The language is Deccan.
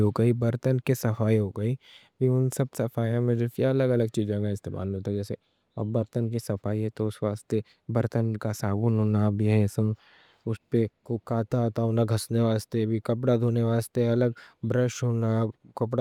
ہو گئی، برتن کی صفائی ہو گئی، یہ سب صفائیاں ہیں، میرے بھی الگ الگ چیزیں استعمال ہوتی ہیں۔ جیسے برتن کی صفائی ہے، تو اس واسطے برتن کا صابون ہونا بھی ہے، اس پہ کوئی کاٹھا آتا ہونا گھسنے واسطے، کپڑا دھونے واسطے الگ برش ہونا۔ کپڑا